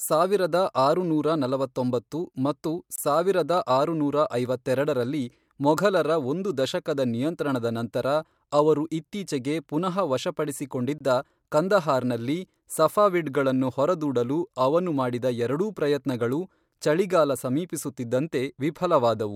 ಸಾವಿರದ ಆರುನೂರ ನಲವತ್ತೊಂಬತ್ತು ಮತ್ತು ಸಾವಿರದ ಆರುನೂರ ಐವತ್ತರೆಡರಲ್ಲಿ, ಮೊಘಲರ ಒಂದು ದಶಕದ ನಿಯಂತ್ರಣದ ನಂತರ ಅವರು ಇತ್ತೀಚೆಗೆ ಪುನಃ ವಶಪಡಿಸಿಕೊಂಡಿದ್ದ ಕಂದಹಾರ್ ನಲ್ಲಿ ಸಫಾವಿಡ್ ಗಳನ್ನು ಹೊರದೂಡಲು ಅವನು ಮಾಡಿದ ಎರಡೂ ಪ್ರಯತ್ನಗಳು ಚಳಿಗಾಲ ಸಮೀಪಿಸುತ್ತಿದ್ದಂತೆ ವಿಫಲವಾದವು.